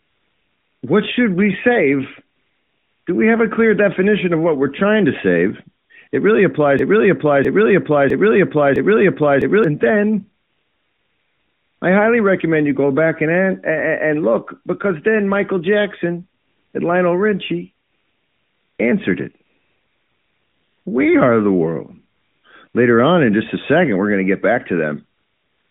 what should we save? Do we have a clear definition of what we're trying to save? It really applies And then I highly recommend you go back and, and, and look because then Michael Jackson and Lionel Richie answered it. We are the world. Later on, in just a second, we're going to get back to them.